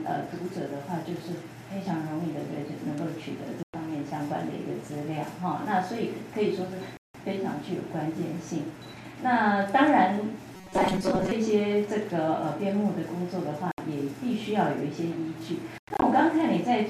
呃读者的话就是非常容易的能够取得这方面相关的一个资料哈。那所以可以说是非常具有关键性。那当然。在做这些这个呃边目的工作的话，也必须要有一些依据。那我刚看你在